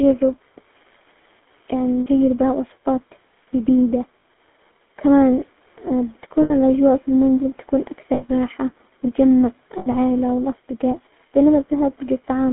تجرب يعني تجربة وصفات جديدة، كمان تكون الاجواء في المنزل تكون اكثر راحة وتجمع العائلة والاصدقاء، بينما الذهاب للطعام